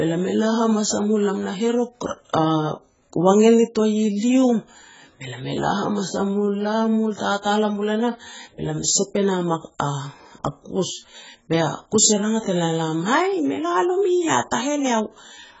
Be lam e la hamas amul lam na herok wangel nitoa i Lium. Be lam e la hamas a mul, la mul tatal a mul e nah be lam e sep e nam a kus, ba kus e rangat e ne lam, "Aih me la no mi iah taheleo?"